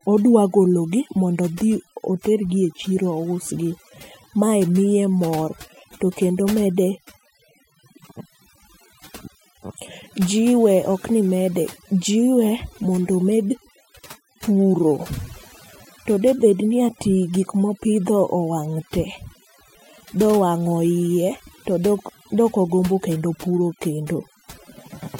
odwa gologi mondo odhi otergi echiro ousgi. Mae miye mor to kendo mede jiwe ok ni mede jiwe mondo omed puro. To de bedni ati gik mopidho owang'te dowang'o iye to dok do ok ogombo kendo puro kendo.